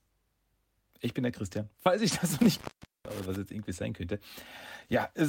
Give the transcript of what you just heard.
Ich bin der Christian. Falls ich das jetzt irgendwie sein könnte. Ja, es